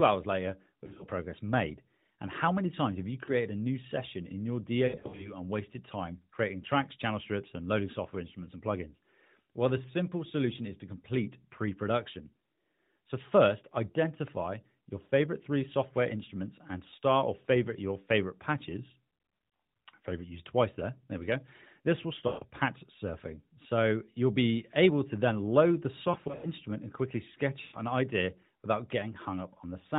hours later with little progress made? And how many times have you created a new session in your DAW and wasted time creating tracks, channel strips, and loading software instruments and plugins? Well, the simple solution is to complete pre production. So, first, identify your favorite three software instruments and star or favorite your favorite patches favorite used twice there. There we go. This will stop patch surfing. So you'll be able to then load the software instrument and quickly sketch an idea without getting hung up on the